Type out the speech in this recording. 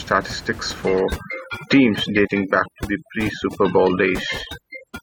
statistics for teams dating back to the pre-Super Bowl days.